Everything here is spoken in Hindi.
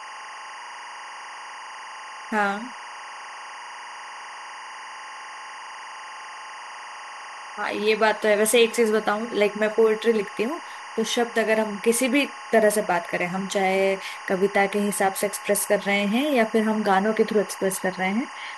हाँ हाँ ये बात तो है वैसे एक चीज बताऊं लाइक मैं पोएट्री लिखती हूँ तो शब्द अगर हम किसी भी तरह से बात करें हम चाहे कविता के हिसाब से एक्सप्रेस कर रहे हैं या फिर हम गानों के थ्रू एक्सप्रेस कर रहे हैं